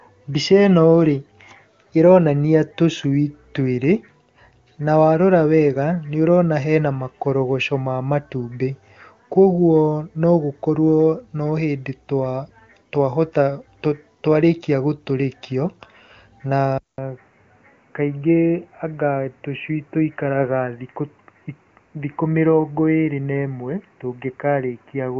Mbica ĩno rĩ, ĩronania tũcui twĩrĩ, na warora wega, nĩ ũrona hena makorogoco ma matumbĩ, kuũguo no gũkorwo no hĩndĩ twa, twahota, twarĩkia gũtũrĩkio. Na kaingĩ anga tũcui tũikaraga thikũ, thikũ mĩringo ĩrĩ na ĩmwe tũngĩkarĩkia